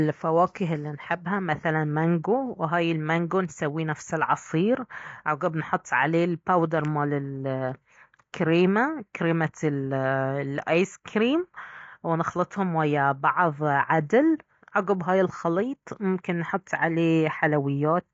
الفواكه اللي نحبها مثلا مانجو وهاي المانجو نسويه نفس العصير عقب نحط عليه الباودر مال الكريمة كريمة الايس كريم ونخلطهم ويا بعض عدل عقب هاي الخليط ممكن نحط عليه حلويات